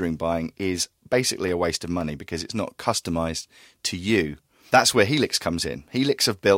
buying is basically a waste of money because it's not customized to you. That's where Helix comes in. Helix have built